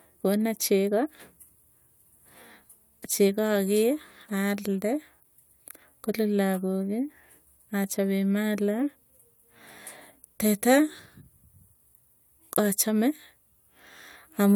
kona chegoo, chegoo akee alde koluu lagooki, achapee mala teta achame